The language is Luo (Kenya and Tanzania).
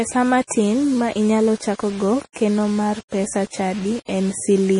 Pesa matin ma inyalo chakogo keno mar pes chadi en siling'